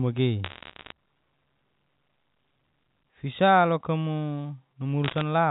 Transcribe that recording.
magei. Fisa lokamo numu urusan la